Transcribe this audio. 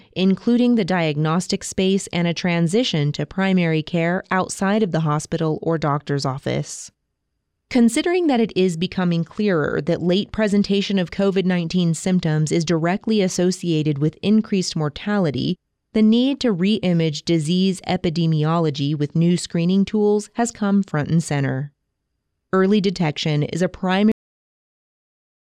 including the diagnostic space and a transition to primary care outside of the hospital or doctor's office. Considering that it is becoming clearer that late presentation of COVID 19 symptoms is directly associated with increased mortality, the need to reimagine disease epidemiology with new screening tools has come front and center early detection is a primary